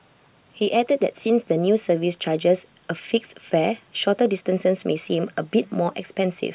he added that since the new service charges A fixed fare shorter distances may seem A bit more expensive